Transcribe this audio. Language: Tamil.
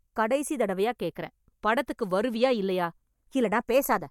கடைசி தடவியா கேட்குறேன். படத்துக்கு வருவியா இல்லையா ? இல்லனா பேசாத!